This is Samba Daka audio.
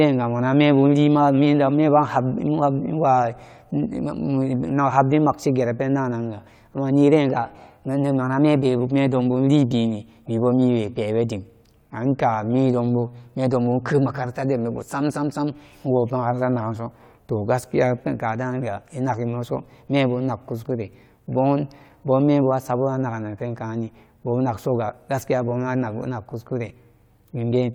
mana membu ilimari habdin magshigeren pendananga manirega mana mebebu libini ama wimiwe perendim anka midonbu medonbu ike makaren taden bego sam sam sam iwo makaranta naganso toh gaskiya kadaga inagi moso mebu inag kuskure bon boo membu asabon anaganan penkani bon kagsoga gaskiya boon nag kuskure dimgetiga